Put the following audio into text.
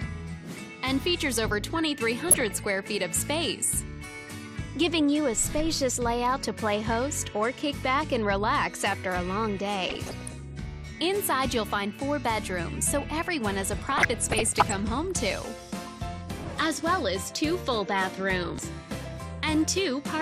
and features over 2,300 square feet of space. Giving you a spacious layout to play host or kick back and relax after a long day. Inside, you'll find four bedrooms, so everyone has a private space to come home to, as well as two full bathrooms and two